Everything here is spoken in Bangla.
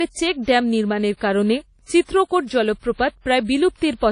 চেক ড্যাম নির্মাণের কারণে চিত্রকোট জলপ্রপাত প্রায় বিলুপ্তির